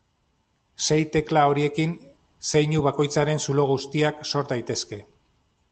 Sei tekla horiekin zeinu bakoitzaren zulo guztiak sor daitezke.